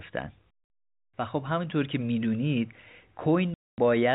گرفتن و خب همینطور که میدونید کوین باید